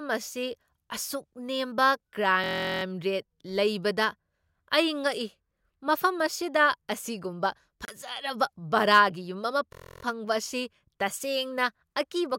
ꯑꯁꯤ ꯑꯁꯨꯛ ꯅꯦꯝꯕ ꯀ꯭ꯔꯥꯏꯝ ꯔꯦꯠ ꯂꯩꯕꯗ ꯑꯩ ꯉꯛꯏ꯫ ꯃꯐꯝ ꯑꯁꯤꯗ ꯑꯁꯤꯒꯨꯝꯕ ꯐꯖꯔꯕ ꯚꯔꯥꯒꯤ ꯌꯨꯝ ꯑꯃ ꯐꯪꯕ ꯑꯁꯤ ꯇꯁꯦꯡꯅ ꯑꯀꯤꯕ